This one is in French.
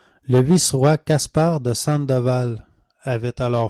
Le Vice-Roi Gaspar de Sandoval avait alors